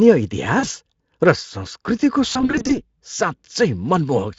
इतिहास र संस्कृतिको समृद्धि साँच्चै मनमोहक